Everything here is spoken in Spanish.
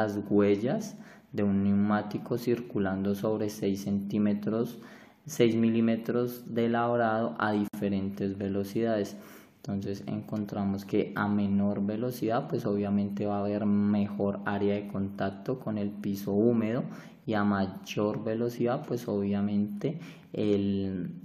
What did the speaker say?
las huellas de un neumático circulando sobre 6 centímetros, 6 milímetros de labrado a diferentes velocidades. Entonces encontramos que a menor velocidad pues obviamente va a haber mejor área de contacto con el piso húmedo y a mayor velocidad pues obviamente el,